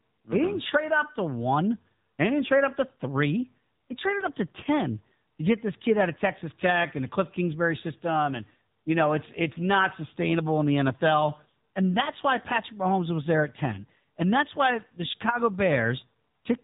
They mm-hmm. didn't trade up to one, they didn't trade up to three, they traded up to 10 to get this kid out of Texas Tech and the Cliff Kingsbury system and you know, it's it's not sustainable in the NFL. And that's why Patrick Mahomes was there at 10. And that's why the Chicago Bears, tick,